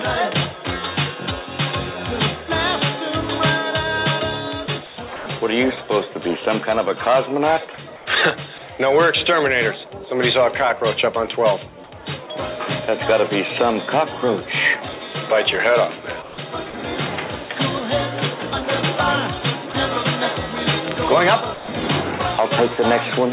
What are you supposed to be, some kind of a cosmonaut? no, we're exterminators. Somebody saw a cockroach up on 12. That's gotta be some cockroach. Bite your head off, man. Going up? I'll take the next one.